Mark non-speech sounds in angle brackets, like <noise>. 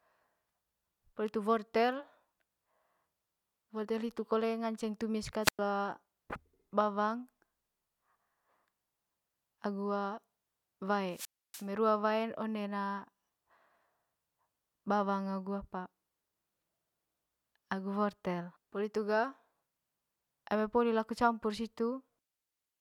poli hitu wortel, wortel hitu bo ngaceng tulis kat le bawang agu wae, eme rua waen onen <hesitation> bawang agu wortel poli hitu ga eme poli laku campur situ.